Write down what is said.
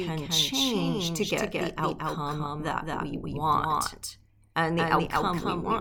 can change to get the outcome that we want. And the outcome we